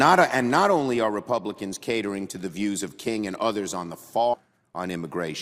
not a, and not only are Republicans catering to the views of King and others on the far, on immigration